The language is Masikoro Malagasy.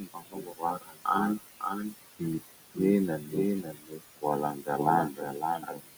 gny fomba fagnamboara hany tsy misy hena nefa voalanjalanja no sady